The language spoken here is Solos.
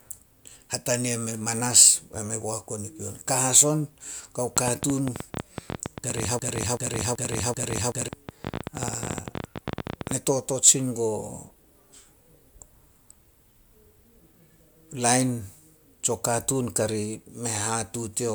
Hatania mea manas be me boak on i pion. Ka as on kao katuun kari Ne totot sin guo lain tsio katuun kari me hahatuut yo